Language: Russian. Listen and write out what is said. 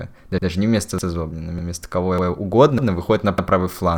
даже не вместо Зобнина, вместо кого угодно, выходит на правый фланг